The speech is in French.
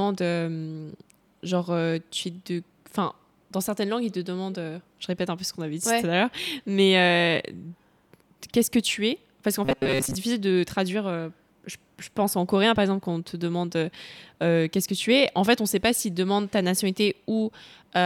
euh, genre tu es de enfin dans certaines langues ils te demandent je répète un peu ce qu'on avait dit tout à l'heure mais qu'est-ce que tu es parce qu'en fait c'est difficile de traduire je, pense en coréen, par exemple, quand on te demande euh, euh, qu'est-ce que tu es, en fait, on ne sait pas s'ils demandent ta nationalité ou